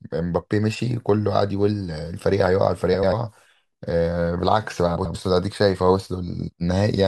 مبابي مشي كله قعد يقول الفريق هيقع الفريق هيقع آه، بالعكس بقى بص ده اديك شايف اهو وصلوا النهائي